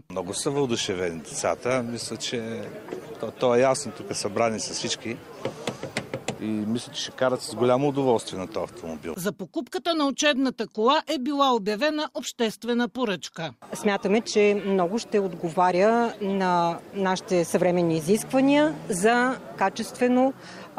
Много са вълдушевени децата. Мисля, че то, то е ясно тук събрани са всички и мисля, че ще карат с голямо удоволствие на този автомобил. За покупката на учебната кола е била обявена обществена поръчка. Смятаме, че много ще отговаря на нашите съвременни изисквания за качествено